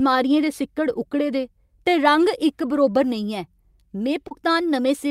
अलमारियें दे सिक्कड़ उक्कड़े दे, ते रंग इक बरोबर नेईं ऐ। में भुगतान नमें